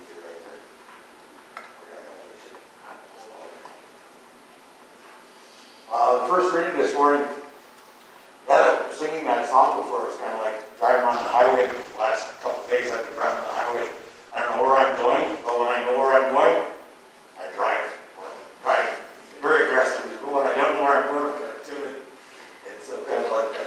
first reading this morning, uh, singing that song before, it's kind of like driving on the highway